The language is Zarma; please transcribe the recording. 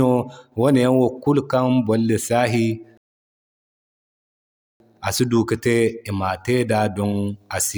wane yaŋ wo kul kaŋ boro lissahi asi du kite ima te don si